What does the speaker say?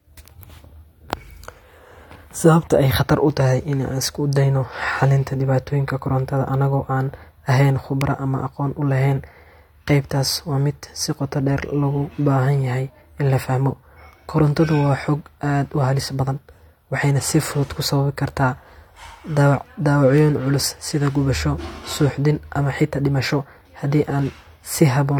Sababta ay khatar u tahay in aan isku dayno xalinta dhibaatooyinka korontada annagoo aan ahayn khubaro ama aqoon u lahayn qaybtaas waa mid si qoto dheer loogu baahan yahay in la fahmo. Korontadu waa xoog aad u halis badan, waxayna si fudud u sababi kartaa dhaawacyo culus sida gubasho, suuxdin, ama xitaa dhimasho haddii aan si habboon